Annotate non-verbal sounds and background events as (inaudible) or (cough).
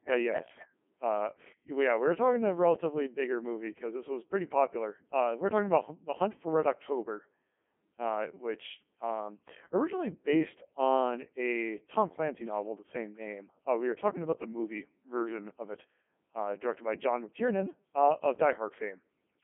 but (laughs) uh, yes, uh, yeah, we were talking a relatively bigger movie because this was pretty popular. Uh, we're talking about the Hunt for Red October, uh, which um, originally based on a Tom Clancy novel, the same name. Uh, we are talking about the movie version of it, uh, directed by John McTiernan uh, of Die Hard fame.